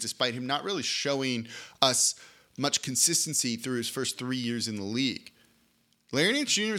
despite him not really showing us much consistency through his first three years in the league. Larry Nance Jr. is